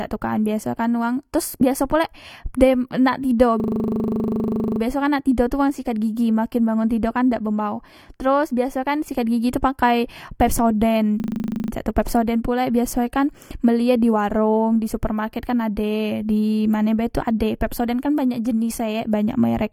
tu kan biaso kan wang teros biaso pulek dem nak tido biasokan nak tido tu wang sekat gigi makin bangun tido kan dak embau teros biaso e kan sikat gigi tu pakai pepsodent cak tu pepsodent pulek biasoe kan belie diwarong di supermarket kan ade di mane be tu ade pepsodent kan banyak jenis e e banyak merke